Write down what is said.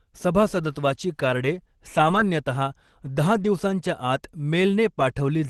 सभासदत्वाची कार्डे सामान्यतहा दहा दिवसांच्या आत मेलने पाठवली